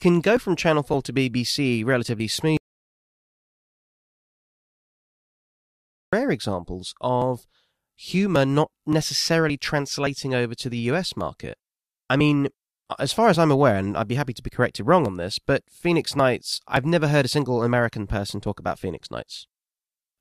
can go from Channel 4 to BBC relatively smoothly, rare examples of humor not necessarily translating over to the US market. I mean, as far as I'm aware, and I'd be happy to be corrected wrong on this, but Phoenix Nights, I've never heard a single American person talk about Phoenix Nights.